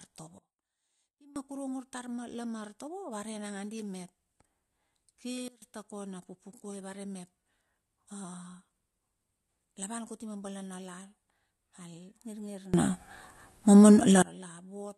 ortovo. Pi na kuru ongor tar la ma artovo, va rei nangandi mep, kir ta kona pupukue vare mep la van kuti ma bala na lar, al ngir ngir na. larla vot